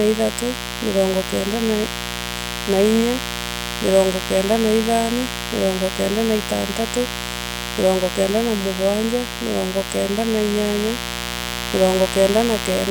ithatu, mirongo kenda naa na inya mirongo kenda na ithano, mirango kenda na itantatu, mirongo kenda na mugwanja, miranmgo kenda na inyanya, mirango kenda na kenda